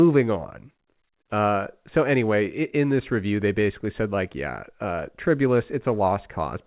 Moving on. Uh, so anyway, in this review, they basically said like, yeah, uh, Tribulus, it's a lost cause,